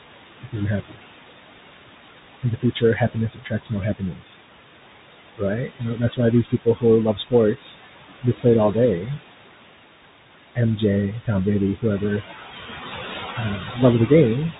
because you're happy. In the future, happiness attracts more happiness, right? You know that's why these people who love sports they played all day. MJ, Tom Brady, whoever, uh, love of the game,